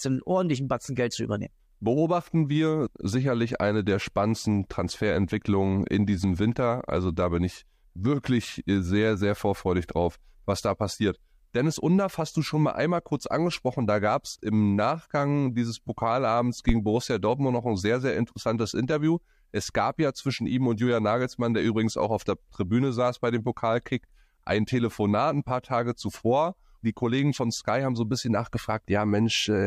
sind, einen ordentlichen Batzen Geld zu übernehmen. Beobachten wir sicherlich eine der spannendsten Transferentwicklungen in diesem Winter. Also da bin ich wirklich sehr, sehr vorfreudig drauf, was da passiert. Dennis Undorf hast du schon mal einmal kurz angesprochen. Da gab es im Nachgang dieses Pokalabends gegen Borussia Dortmund noch ein sehr, sehr interessantes Interview. Es gab ja zwischen ihm und Julian Nagelsmann, der übrigens auch auf der Tribüne saß bei dem Pokalkick, ein Telefonat ein paar Tage zuvor. Die Kollegen von Sky haben so ein bisschen nachgefragt, ja Mensch, äh,